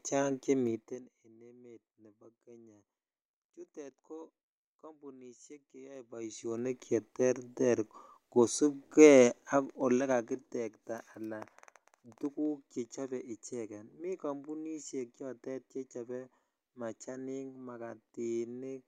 chechang chemiten en emet nebo Kenya, chutet ko kombunishek cheyoe boishonik cheterterkosipkee ak olee kakitekta alaa tukuk chechobe icheket, mii kombunishek chotet chechobe machanik makatinik